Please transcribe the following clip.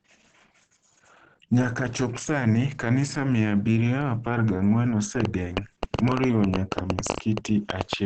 Nyaka chop sani, kanisa mia abirio apargi ang'wen osegeng’, moriwo nyaka masikiti achiel.